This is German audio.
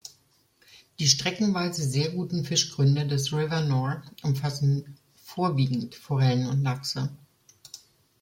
Die streckenweise sehr guten Fischgründe des River Nore umfassen vorwiegend Forellen und Lachse.